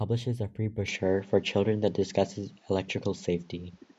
publishes a free brochure for children that discusses electrical safety.